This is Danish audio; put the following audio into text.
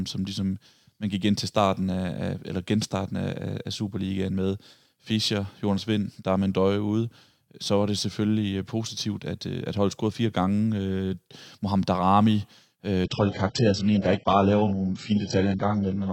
som ligesom man gik ind til starten af, af eller genstarten af, af Superligaen med Fischer, Jonas Vind, der er døje ude, så var det selvfølgelig øh, positivt, at, øh, at holdet scorede fire gange. Øh, Mohamed Darami øh, trådte i karakter som en, der ikke bare laver nogle fine detaljer en gang imellem, men